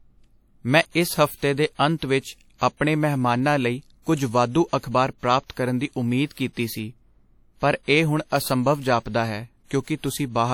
ਮੈਂ ਇਸ ਹਫਤੇ ਦੇ ਅੰਤ ਵਿੱਚ ਆਪਣੇ ਮਹਿਮਾਨਾਂ ਲਈ ਕੁਝ ਵਾਧੂ ਅਖਬਾਰ ਪ੍ਰਾਪਤ ਕਰਨ ਦੀ ਉਮੀਦ ਕੀਤੀ ਸੀ, ਪਰ ਇਹ ਹੁਣ ਅਸੰਭਵ ਜਾਪਦਾ ਹੈ ਕਿਉਂਕਿ ਤੁਸੀਂ ਬਾਹਰ